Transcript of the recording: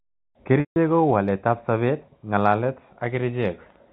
Kerchek kou waletab sabet, ngalalet ak kerchek